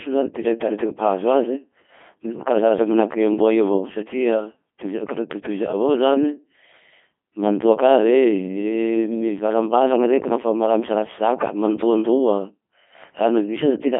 piso io zane, ty re ty arete mpahazo aze noho karazarazany manahike amboa io avao. Satria itovy ak-itovitovizany avao zane, mandoa ka re mivalamba reky naho ka misy raha tsy zakay, mandoandoa, ano. Misy aza ty